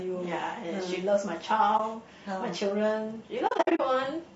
ya and she love my child my children you know the everyone